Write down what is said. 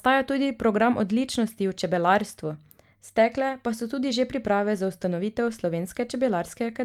nastaja tudi program odličnosti v čebelarstvu, stekle pa so tudi že priprave za ustanovitev slovenske čebelarske